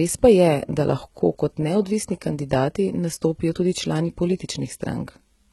Res pa je, da lahko kot neodvisni kandidati nastopijo tudi člani političnih strank.